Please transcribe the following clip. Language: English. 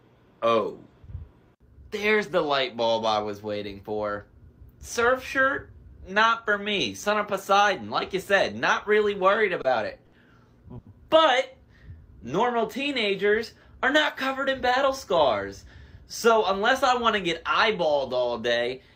Oh. There's the light bulb I was waiting for. Surf shirt? Not for me. Son of Poseidon, like you said, not really worried about it. But normal teenagers are not covered in battle scars. So unless I want to get eyeballed all day